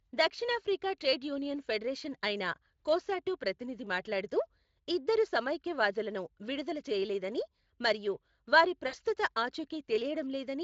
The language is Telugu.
దక్షిణాఫ్రికా ట్రేడ్ యూనియన్ ఫెడరేషన్ అయిన కోసాటు ప్రతినిధి మాట్లాడుతూ, ఇద్దరు సమైక్యవాదులను విడుదల చేయలేదని మరియు వారి ప్రస్తుత ఆచూకీ తెలియడం లేదని